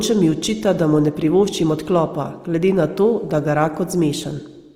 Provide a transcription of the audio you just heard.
mi očita, da mu ne privoščim odklopa, glede na to, da gara kot zmešan.